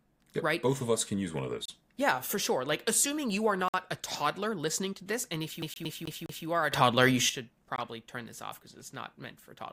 Yep, right? Both of us can use one of those. Yeah, for sure. Like, assuming you are not a toddler listening to this, and if you are a toddler, you should probably turn this off because it's not meant for